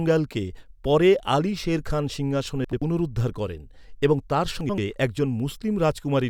নামগ্যালকে পরে আলী শের খান সিংহাসনে পুনরুদ্ধার করেন এবং তাঁর সঙ্গে এক জন মুসলিম রাজকুমারীর